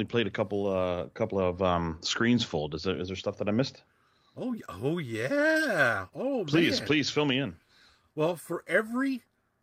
played a couple uh, couple of um, screens full. Is there is there stuff that I missed? Oh, oh yeah. Oh, please, man. please fill me in. Well, for every